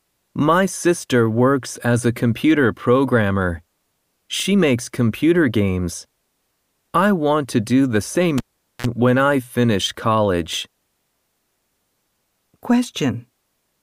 My sister works as a computer programmer. She makes computer games. I want to do the same when I finish college. Question